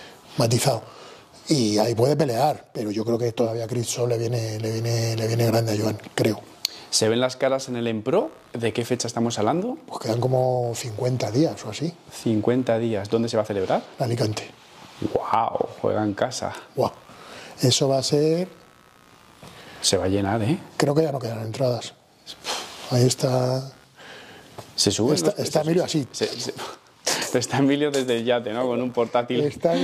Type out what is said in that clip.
matizado y ahí puede pelear, pero yo creo que todavía Chris Crisol le viene, le, viene, le viene grande a Joan, creo. ¿Se ven las caras en el Empro? ¿De qué fecha estamos hablando? Pues quedan como 50 días o así. 50 días. ¿Dónde se va a celebrar? Alicante. ¡Wow! Juega en casa. ¡Wow! Eso va a ser... Se va a llenar, ¿eh? Creo que ya no quedan entradas. Ahí está... Se sube. Está, Emilio así. Está Emilio desde el yate, ¿no? Con un portátil. Está